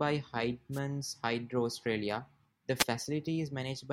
by Heidemann Hydro Australia, the facility is managed by